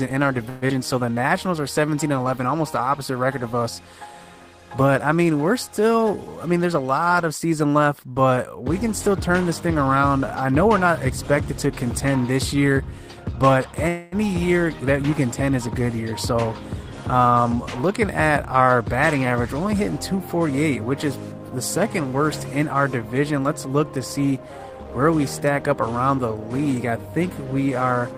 in our division. So the Nationals are 17 and 11, almost the opposite record of us. But I mean, we're still, I mean, there's a lot of season left, but we can still turn this thing around. I know we're not expected to contend this year, but any year that you contend is a good year. So, um, looking at our batting average, we're only hitting 248, which is the second worst in our division. Let's look to see where we stack up around the league. I think we are